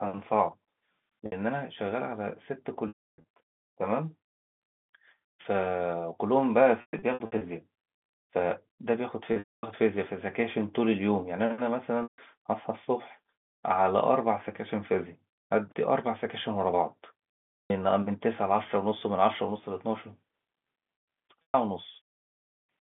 كان صعب لان انا شغال على ست كليات تمام فكلهم بقى في... بياخدوا فيزياء فده بياخد فيزياء ده بياخد فيزياء في سكاشن طول اليوم يعني انا مثلا هصحى الصبح على اربع سكاشن فيزياء ادي اربع سكاشن ورا بعض من من 9 ل 10 ونص ومن 10 ونص ل 12 ساعه ونص